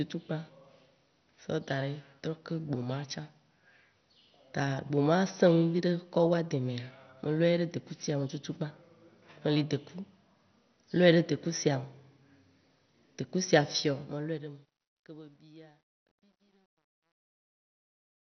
tutugbã sɔ da ɖe trɔ ke gbɔma tsã. Ta gboma sẽŋ vikɔ wu ademea, melɔ eya ɖe dekusia me tutubã, meli deku, lɔe ɖe deku sia me, dekusia fiɔ melɔɛ ɖe me. Ke be bia, bi viɖe kpoa, me va lɔ ademe keŋ kɔ ɖe edzi,